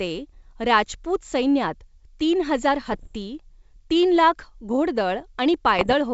राजपूत सैन्यात तीन हजार हत्ती, तीन लाख घोडदळ आणि पायदळ